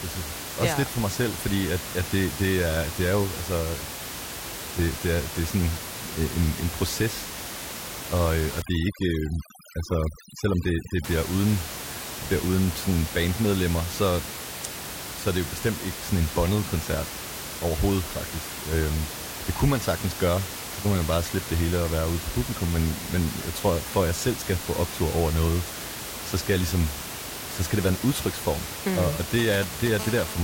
Også ja. lidt for mig selv, fordi at, at det, det, er, det er jo, altså, det, det, er, det er sådan en, en proces, og, øh, og det er ikke, øh, altså, selvom det, det bliver uden, det bliver uden sådan bandmedlemmer, så, så er det jo bestemt ikke sådan en bondet koncert overhovedet, faktisk. Øhm, det kunne man sagtens gøre, så kunne man jo bare slippe det hele og være ude på publikum, men, men jeg tror, for at jeg selv skal få optur over noget, så skal jeg ligesom så skal det være en udtryksform. Mm. Og, og det, er, det er det der for